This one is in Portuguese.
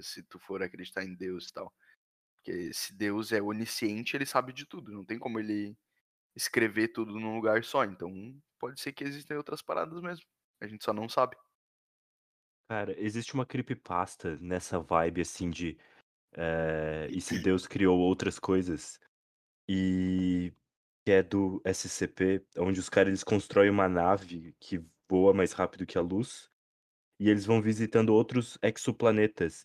se tu for acreditar em Deus e tal. Porque se Deus é onisciente, ele sabe de tudo. Não tem como ele escrever tudo num lugar só. Então pode ser que existem outras paradas mesmo. A gente só não sabe. Cara, existe uma creepypasta nessa vibe assim de. É, e se Deus criou outras coisas? E. que é do SCP, onde os caras eles constroem uma nave que voa mais rápido que a luz. E eles vão visitando outros exoplanetas.